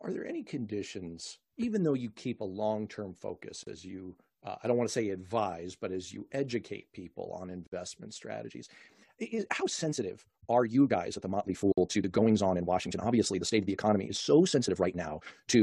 Are there any conditions even though you keep a long-term focus as you uh, I don't want to say advise, but as you educate people on investment strategies, is, how sensitive are you guys at the Motley Fool to the goings on in Washington? Obviously, the state of the economy is so sensitive right now to